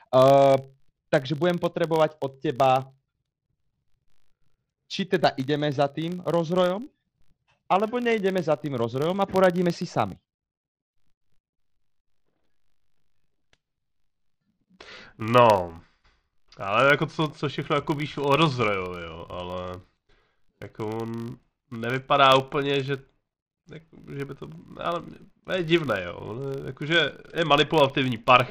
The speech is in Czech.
Uh, eh, takže budem potrebovať od teba, či teda ideme za tým rozrojom, alebo nejdeme za tým rozrojom a poradíme si sami. No, ale jako co, co všechno jako víš o rozrojovi, jo, ale jako on nevypadá úplně, že Jakože že by to, ale je divné, jo, jakože je manipulativní parchan,